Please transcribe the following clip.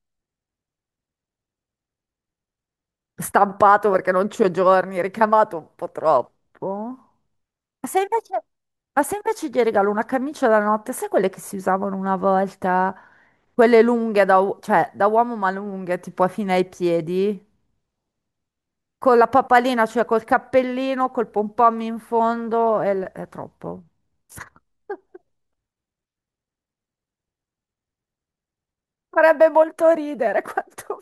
stampato perché non ci ho giorni, ricamato un po' troppo. Ma se invece, ma se invece gli regalo una camicia da notte, sai quelle che si usavano una volta? Quelle lunghe, da, u- cioè da uomo ma lunghe, tipo fino ai piedi, con la papalina, cioè col cappellino, col pompom in fondo, e l- è, troppo. Farebbe molto ridere quanto